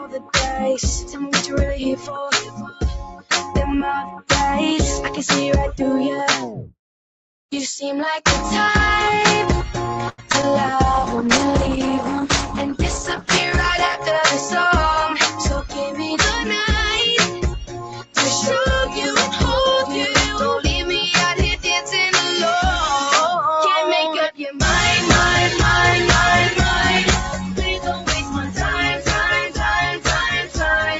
the dice Tell me what you're really here for Them other guys I can see right through you You seem like the type